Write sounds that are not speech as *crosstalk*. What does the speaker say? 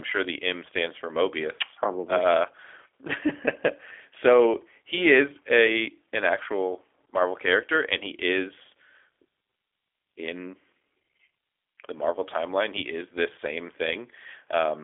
sure the M stands for Mobius, probably. Uh, *laughs* so he is a an actual Marvel character, and he is in the Marvel timeline. He is this same thing. Um,